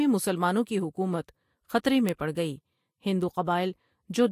میں مسلمانوں کی حکومت خطرے میں پڑ گٸی ہندوقباٸل جو